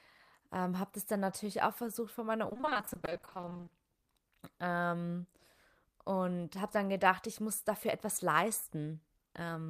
ähm, habe das dann natürlich auch versucht von meiner Oma zu bekommen. Ähm, und habe dann gedacht, ich muss dafür etwas leisten. Ähm,